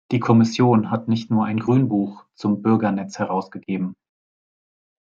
Die Kommission hat nicht nur ein Grünbuch zum Bürgernetz herausgegeben.